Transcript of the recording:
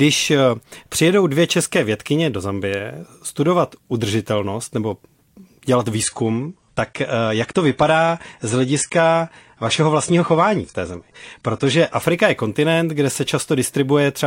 Když eh, přijedou dvě české vědkyně do Zambie studovat udržitelnost nebo dělat výzkum, tak eh, jak to vypadá z hlediska vašeho vlastního chování v té zemi. Protože Afrika je kontinent, kde se často distribuje třeba